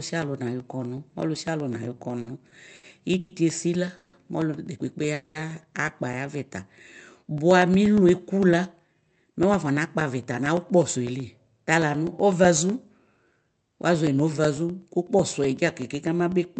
sialʋ nayʋ kɔnʋ ɔlʋsialʋ nayʋ kɔnʋ ɛtiesi la mɔlʋ dekpekpe la akpɔ ayi avita bʋa mʋilʋ ekʋ la mɛ wafɔ nahpaviƒa nawʋ kpɔsɔeli talanʋ ɔvazʋ wazɔɛ nʋ ɔvazo kʋ kpɔsɔɛ dza keke kamabe kpe nɛ mɛ